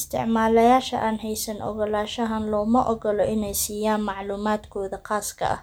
Isticmaalayaasha aan haysan ogolaanshahan looma ogola inay na siiyaan macluumaadkooda khaaska ah.